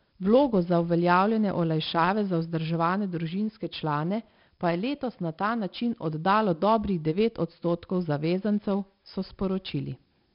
Vlogo za uveljavljanje olajšave za vzdrževane družinske člane pa je letos na ta način oddalo dobrih devet odstotkov zavezancev, so sporočili.